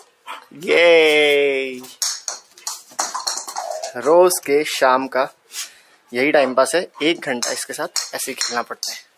ये रोज के शाम का यही टाइम पास है एक घंटा इसके साथ ऐसे ही खेलना पड़ता है